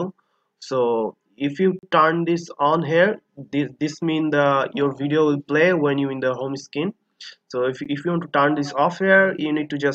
so if you turn this on here this this mean the your video will play when you in the home screen so if, if you want to turn this off here you need to just